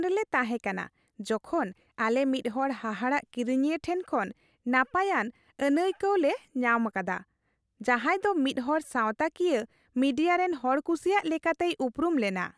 ᱨᱮᱞᱮ ᱛᱟᱦᱮᱸ ᱠᱟᱱᱟ ᱡᱚᱠᱷᱚᱱ ᱟᱞᱮ ᱢᱤᱫᱦᱚᱲ ᱦᱟᱦᱟᱲᱟᱜ ᱠᱤᱨᱤᱧᱤᱭᱟᱹ ᱴᱷᱮᱱ ᱠᱷᱚᱱ ᱱᱟᱯᱟᱭᱟᱱ ᱟᱹᱱᱟᱹᱭᱠᱟᱹᱣ ᱞᱮ ᱧᱟᱢ ᱟᱠᱟᱫᱟ ᱡᱟᱸᱦᱟᱭ ᱫᱚ ᱢᱤᱫᱦᱚᱲ ᱥᱟᱶᱛᱟᱠᱤᱭᱟᱹ ᱢᱤᱰᱤᱭᱟ ᱨᱮᱱ ᱦᱚᱲᱠᱩᱥᱤᱭᱟᱜ ᱞᱮᱠᱟᱛᱮᱭ ᱩᱯᱨᱩᱢ ᱞᱮᱱᱟ ᱾